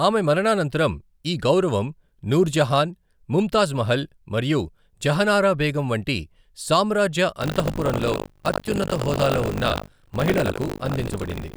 ఆమె మరణానంతరం, ఈ గౌరవం నూర్జహాన్, ముంతాజ్ మహల్ మరియు జహనారా బేగం వంటి సామ్రాజ్య అంతఃపురంలో అత్యున్నత హోదాలో ఉన్న మహిళలకు అందించబడింది.